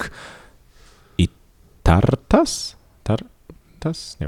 i tartas? Tartas? Nie